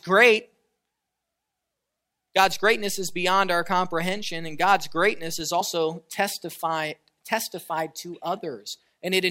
great. God's greatness is beyond our comprehension, and God's greatness is also testified, testified to others, and it